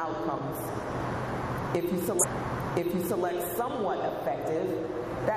outcomes. If you select somewhat effective,